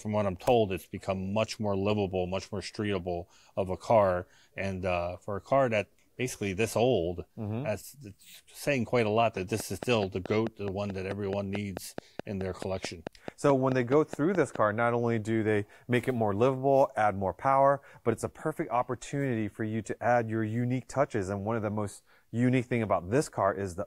from what I'm told, it's become much more livable, much more streetable of a car. And uh, for a car that basically this old, mm-hmm. that's, that's saying quite a lot that this is still the goat, the one that everyone needs in their collection. So when they go through this car, not only do they make it more livable, add more power, but it's a perfect opportunity for you to add your unique touches. And one of the most unique thing about this car is the